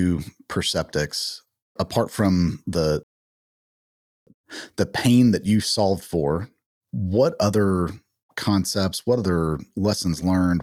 to Perceptyx, apart from the the pain that you solved for what other concepts what other lessons learned